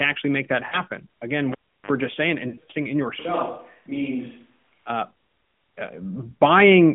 actually make that happen. Again, were just saying, investing in yourself means uh, uh, buying,